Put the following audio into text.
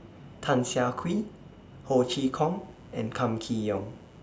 Tan Siah Kwee Ho Chee Kong and Kam Kee Yong